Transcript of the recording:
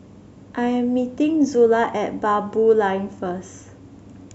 I am meeting Zula at Baboo Lane first